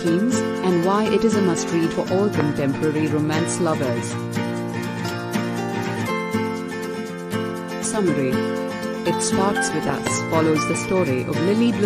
themes, and why it is a must-read for all contemporary romance lovers. summary. It starts with us follows the story of Lily